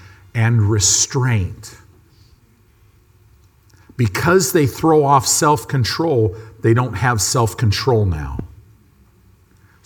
and restraint. Because they throw off self control, they don't have self control now.